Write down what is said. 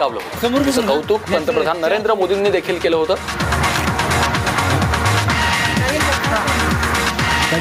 पटकावलं होतं कौतुक पंतप्रधान नरेंद्र मोदींनी देखील केलं होतं